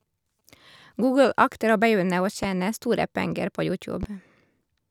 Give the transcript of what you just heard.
Google akter å begynne å tjene store penger på YouTube.